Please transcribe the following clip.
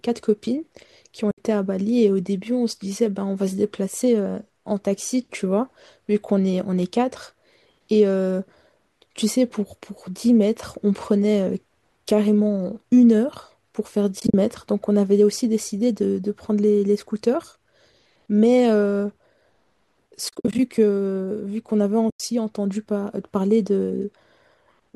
quatre copines qui ont été à Bali et au début, on se disait, ben, on va se déplacer euh, en taxi, tu vois, vu qu'on est, on est quatre. Et euh, tu sais, pour, pour 10 mètres, on prenait euh, carrément une heure pour faire 10 mètres. Donc, on avait aussi décidé de, de prendre les, les scooters. Mais... euh, ce que- vu que vu qu'on avait aussi entendu par- parler de,